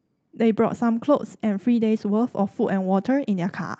they brought some clothes and three days' worth of food and water in their car